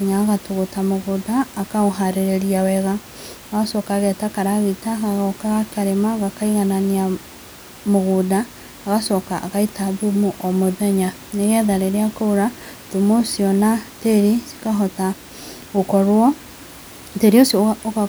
nginya agatũgũta mũgũnda akaũharĩrĩria wega, agacoka ageta karagita gagoka gakarĩma, gakaiganania mũgũnda, agacoka agaita thumu o mũthenya, nĩgetha rĩrĩa kwaura thumũ ũcio na tĩrĩ cikahota gũkorwo, tĩri ũcio